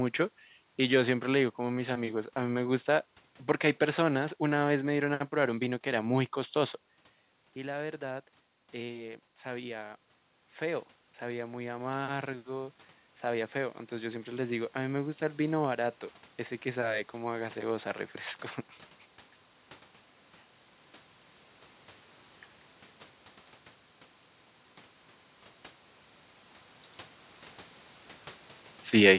mucho, y yo siempre le digo como a mis amigos, a mí me gusta, porque hay personas, una vez me dieron a probar un vino que era muy costoso, y la verdad, eh, sabía feo, sabía muy amargo, sabía feo, entonces yo siempre les digo, a mí me gusta el vino barato, ese que sabe como a gaseosa, refresco. Sí, ahí